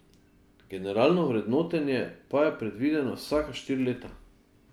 Generalno vrednotenje pa je predvideno vsaka štiri leta.